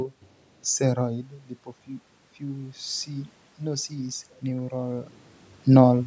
Ceroid lipofuscinosis neuronal